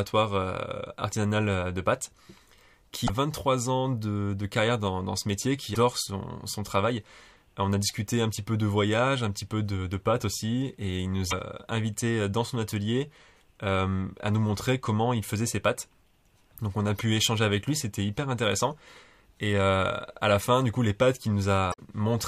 laboratoire euh, artisanal euh, de pâtes, qui 23 ans de, carrière dans, ce métier, qui adore son, travail. On a discuté un petit peu de voyage, un petit peu de, pâtes aussi, et il nous a invités dans son atelier à nous montrer comment il faisait ses pâtes. Donc on a pu échanger avec lui, c'était hyper intéressant. Et euh, à la fin, du coup, les pâtes qu'il nous a montrées,